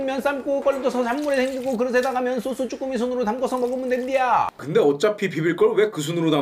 면 삶고 끓여서 잔물에 생기고 그릇에다가 면 소스 쭈꾸미 손으로 담궈서 먹으면 된디야 근데 어차피 비빌 걸 왜 그순으로